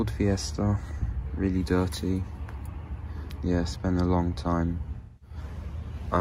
Ford Fiesta, really dirty yeah, spent a long time